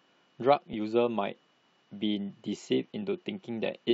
drug users might be deceived into thinking that IT